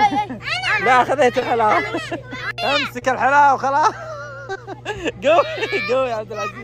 لا خذيته حلاوه امسك الحلاوه خلاص قوي قوي يا عبد العزيز